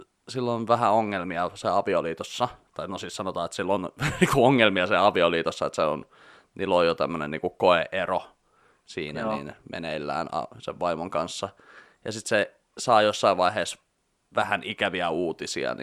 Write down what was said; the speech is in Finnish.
silloin vähän ongelmia se avioliitossa, tai no siis sanotaan, että silloin on niinku ongelmia se avioliitossa, että se on, niillä on jo tämmöinen niin koeero siinä Joo. niin meneillään sen vaimon kanssa. Ja sitten se saa jossain vaiheessa vähän ikäviä uutisia niin